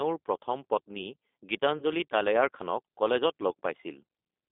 তেওঁৰ প্ৰথম পত্নী গীতাঞ্জলি তালেয়াৰখানক কলেজত লগ পাইছিল।